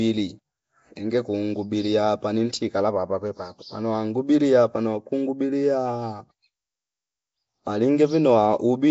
kubili enge kuungu bilia panti kala papa pakwe papa pano wangubilia pano wakungu biliaa alinge vino wa ubili